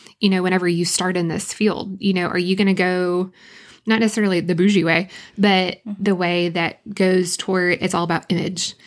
you know whenever you start in this field you know are you going to go not necessarily the bougie way but mm-hmm. the way that goes toward it's all about image